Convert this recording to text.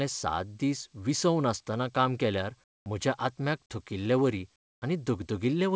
सात दीस विसव नासतना काम केल्यार म्हज्या आत्म्याक थकिल्लेवरी आनी दगदगिल्लेवरी